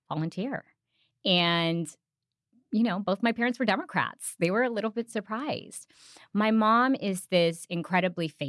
volunteer. And you know, both my parents were Democrats. They were a little bit surprised. My mom is this incredibly faith